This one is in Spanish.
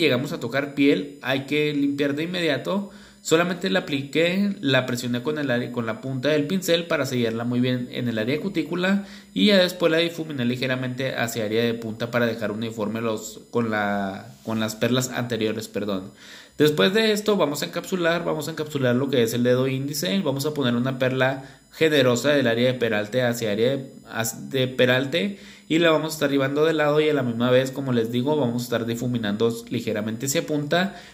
llegamos a tocar piel hay que limpiar de inmediato Solamente la apliqué, la presioné con, el con la punta del pincel para sellarla muy bien en el área cutícula y ya después la difuminé ligeramente hacia área de punta para dejar uniforme los, con, la, con las perlas anteriores. Perdón. Después de esto vamos a encapsular, vamos a encapsular lo que es el dedo índice, vamos a poner una perla generosa del área de peralte hacia área de, peralte y la vamos a estar llevando de lado y a la misma vez, como les digo, vamos a estar difuminando ligeramente hacia punta.